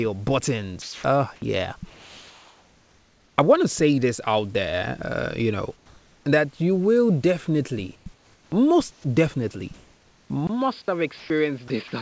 Buttons. Uh, yeah. I want to say this out there, uh, you know, that you will definitely, most definitely, must have experienced this at some